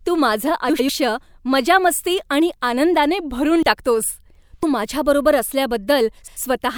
तू माझं आयुष्य मजामस्ती आणि आनंदाने भरून टाकतोस. तू माझ्याबरोबर असल्याबद्दल स्वतला